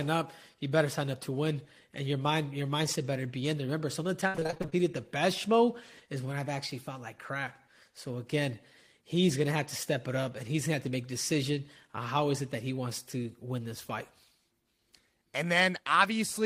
up, you better sign up to win, and your mind, your mindset better be in Remember, some of the times that I've competed the best, schmo is when I've actually fought like crap. So again, he's gonna have to step it up, and he's gonna have to make a decision. how is it that he wants to win this fight? And then obviously